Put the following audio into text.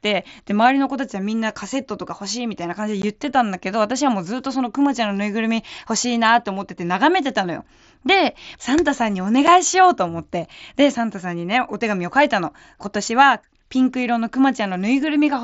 て、で、周りの子たちはみんなカセットとか欲しいみたいな感じで言ってたんだけど、私はもうずっとそのクマちゃんのぬいぐるみ欲しいなって思ってて眺めてたのよ。で、サンタさんにお願いしようと思って、で、サンタさんにね、お手紙を書いたの。今年はピンク色のクマちゃんのぬいぐるみが欲